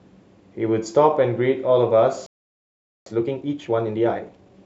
he would stop and greet all of us looking each one in the eye